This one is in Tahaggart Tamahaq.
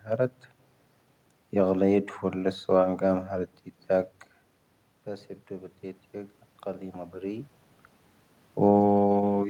ⵡoo ⵢⴰⴳⵉⵔⴰⵔⵡⵉ